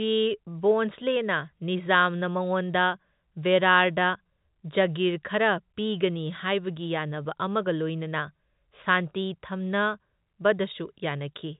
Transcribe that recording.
ꯚꯣꯟꯁꯂꯦꯅ ꯅꯤꯖꯥꯝꯅ ꯃꯉꯣꯟꯗ ꯕꯦꯔꯥꯔꯗ ꯖꯥꯒꯤꯔ ꯈꯔ ꯄꯤꯒꯅꯤ ꯍꯥꯏꯕꯒꯤ ꯌꯥꯅꯕ ꯑꯃꯒ ꯂꯣꯏꯅꯅ ꯁꯥꯟꯇꯤ ꯊꯝꯅꯕꯗꯁꯨ ꯌꯥꯅꯈꯤ꯫